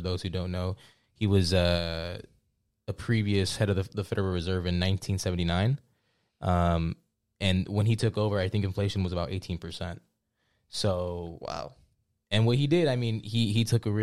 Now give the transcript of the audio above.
those who don't know, he was uh, a previous head of the, the Federal Reserve in 1979, um, and when he took over, I think inflation was about 18 percent. So wow. And what he did, I mean, he he took a